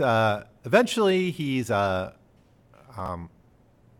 uh, eventually he's uh, um,